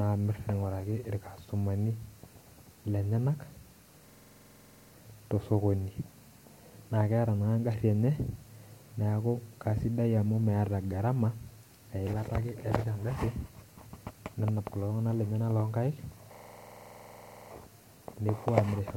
naa amirr aing'uraki irkastomani lenyenak tosokoni naa keeta naa engarri enye naku kasidai amu meeta gharama eilata ake epik engarri nenap kulo tung'anak lenyenak lonkaik nepuo amirisho